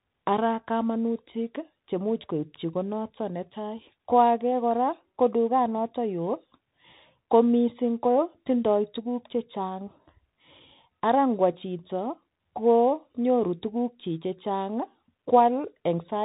ara kamanutik chemuch koib konoto netai ko age kora ko tuganoto yoo ko mising' kotindoi tukuk chechang' ara ngwo chito konyoru tukuk chi chechang' kwal eng'sait